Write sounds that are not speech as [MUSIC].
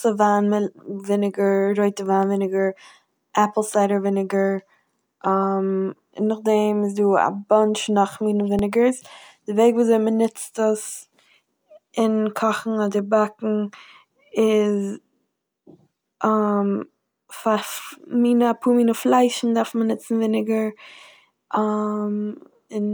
וויין- מיל- וויניגער, רויטע וויין וויניגער, עפל סיידער וויניגער, [HESITATION] און נאכדעם איז דא א באנטש נאך מינע וויניגערס, די וועג ווי אזוי מ'נוצט עס אין קאכן אדער באקן איז [HESITATION] פאפ- אפאר מינע פליישן דארף מען נוצן וויניגער, [HESITATION] און